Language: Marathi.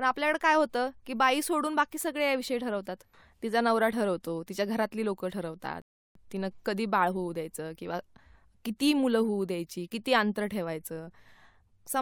आपल्याकडे काय होतं की बाई सोडून बाकी सगळे या याविषयी ठरवतात तिचा नवरा ठरवतो तिच्या घरातली लोक ठरवतात तिनं कधी बाळ होऊ द्यायचं किंवा किती मुलं होऊ द्यायची किती अंतर ठेवायचं